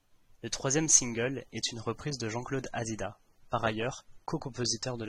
Le troisième single est une reprise de Jean-Claude Hadida, par ailleurs cocompositeur de